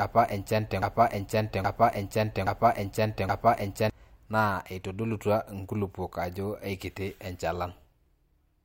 apa enchan te aa eitodolutua nkulupuok ajo eikiti enchalan.